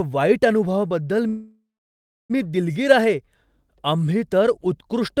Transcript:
वाईट अनुभवाबद्दल मी दिलगीर आहे. आम्ही तर उत्कृष्ट